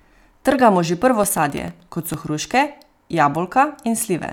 Trgamo že prvo sadje, kot so hruške, jabolka in slive.